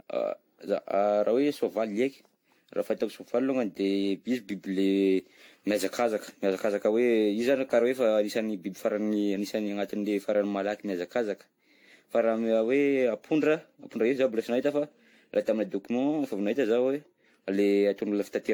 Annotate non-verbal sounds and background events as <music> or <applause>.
Za a <hesitation> raha hoe soavaly heky, raha ny fahitako soavaly longany de biby, izy biby le mihazakazaka, mihazakazaka hoe, izy zany karaha hoe efa isan'ny biby farany, anisan'ny agnatin'ny le farany malaky mihazakazaka, fa raha amy hoe ampondra, zaho mbola sy nahita fa tamina document efa avy nahita zaho hoe, le ataon'olona fitanterana